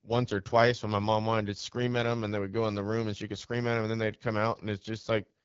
once or twice when my mom wanted to scream at them and they would go in the room and she could scream at them and then they'd come out and it's just like